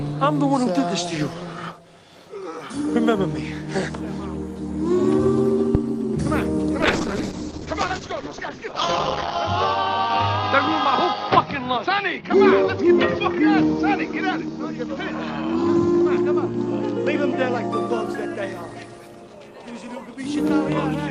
I'm the one who did this to you. Remember me. Come on, come on, Sonny. Come on, let's go. You guys get the fuck oh! out. That ruined my whole fucking lunch. Sonny, come on. Let's get the fuck out. Sonny, get out of here. Sonny, Come on, come on. Leave them there like the dogs that they are. No,